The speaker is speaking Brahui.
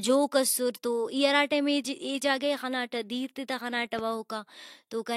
جوک اسر تو ای ہراٹائم اے جاگہ ئے خناٹہ دیرتے تہ خناٹہ وہوکا تو